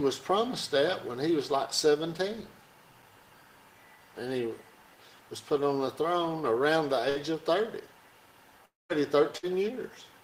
was promised that when he was like 17. And he was put on the throne around the age of 30. waited 13 years.